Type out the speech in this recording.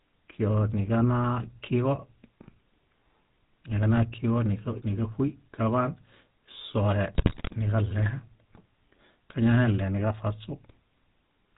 Kio niġanakiġo, niġanakiġo níġ- níġaṗuy kaḃaan sohe niġaɭẽhe. Kañaheɭeniġafaśu,